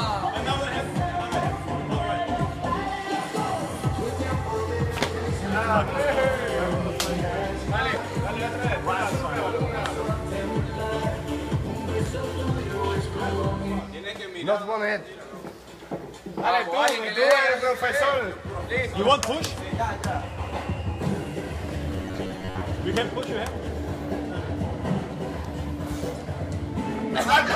Dale, otra vez. Tienes que mirar. tú, tú eres profesor. You want push? You can push your hand.